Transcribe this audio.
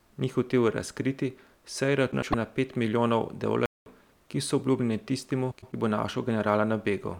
ni hotel razkriti, saj računa na pet milijonov dolarjev, ki so obljubljeni tistemu, ki bo našel generala na begu.